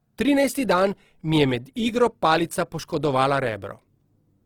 Trinajsti dan mi je med igro palica poškodovala rebro.